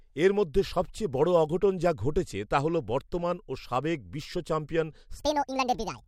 এর মধ্যে সবচেয়ে বড় অঘটন যা ঘটেছে তা হলো বর্তমান ও সাবেক বিশ্ব চ্যাম্পিয়ন স্পেন ও ইংল্যান্ডের বিদায়